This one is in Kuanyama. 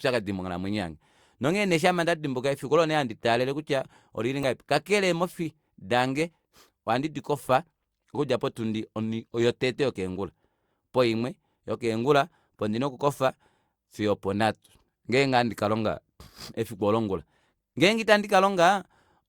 oupyakadi monghalamwenyo yange nongheenee shama ndadimbuka efiku oolo nee handi taalele kutya olili ngahelipi kakele eemofi dange ohandi dikofa okudja potundi yotete yokeengula poimwe yokeengula opo ndina okukofa fiyo oponhatu ngenge ohandikakofa efiku oolo ongula ngeenge nee itandikalonga